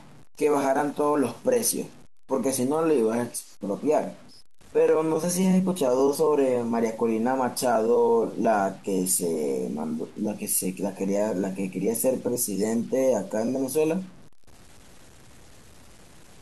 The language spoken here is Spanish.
que bajaran todos los precios, porque si no lo iba a expropiar. Pero no sé si has escuchado sobre María Corina Machado, la que se mandó, la que se, la quería, la que quería ser presidente acá en Venezuela.